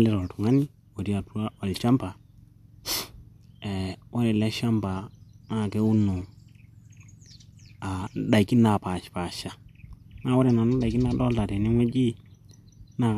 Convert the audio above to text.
oltung'ani otii atua olchamba eh ore ele shamba naa keuno uh indaikin napashipasha naa ore nanu indaiki nadolita tenewueji naa